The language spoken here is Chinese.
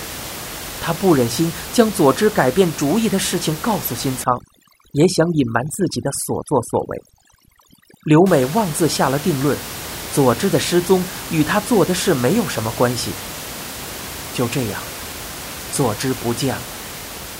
来。他不忍心将佐之改变主意的事情告诉新仓，也想隐瞒自己的所作所为。刘美妄自下了定论：佐之的失踪与他做的事没有什么关系。就这样，佐之不见了。